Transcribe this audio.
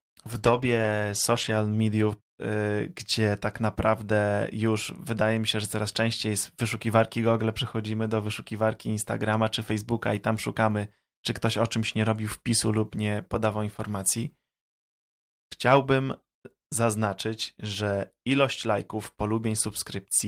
w dobie social mediów, Y, gdzie tak naprawdę już wydaje mi się, że coraz częściej z wyszukiwarki Google przechodzimy do wyszukiwarki Instagrama czy Facebooka i tam szukamy, czy ktoś o czymś nie robił wpisu lub nie podawał informacji. Chciałbym zaznaczyć, że ilość lajków, polubień, subskrypcji